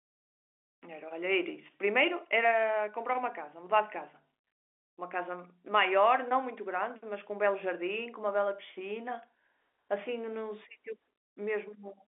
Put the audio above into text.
Era, olha, era isso. Primeiro era comprar uma casa, mudar de casa. Uma casa maior, não muito grande, mas com um belo jardim, com uma bela piscina, assim num sítio mesmo.